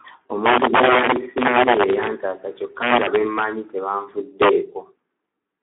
Omuntu gwe nali simanyi ye yantaasa kyokka nga be mmanyi tebanfuddeeko.